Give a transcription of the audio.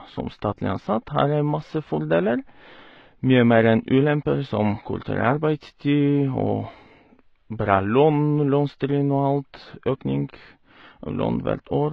Som statlig ansatt har jeg masse fordeler, mye mer enn ulemper, som kortere arbeidstid og bra lønn, lønnstrinn og alt, økning av lønn hvert år